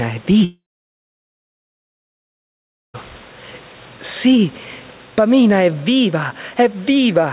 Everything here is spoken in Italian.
è viva? Sì, Pamina è viva, è viva,